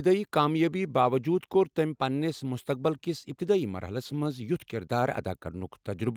ابتدٲئی کامیٲبی باووٚجوٗد کوٚر تٔمۍ پننِس مُستَقبٕل کِس ابتدٲئی مرحلَس منٛز یُتھ کردار ادا کرنُک تجربہٕ،